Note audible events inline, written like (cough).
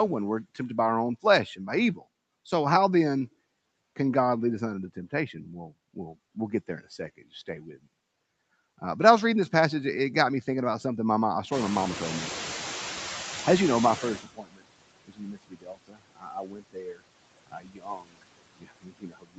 one. We're tempted by our own flesh and by evil. So, how then can God lead us under into temptation? We'll, we'll, we'll get there in a second. Just stay with me. Uh, but I was reading this passage. It, it got me thinking about something my mom, a story my mama told me. As you know, my first appointment was in the Mississippi Delta. I, I went there uh, young, (laughs) you know, young,